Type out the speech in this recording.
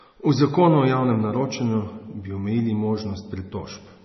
V zakonu o javnem naročanju bi omejili možnost pritožb.